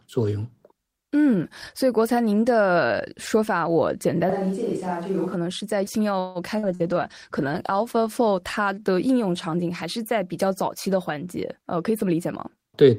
作用。嗯，所以国才您的说法，我简单的理解一下，就有可能是在新药开的阶段，可能 a l p h a f o u r 它的应用场景还是在比较早期的环节，呃，可以这么理解吗？对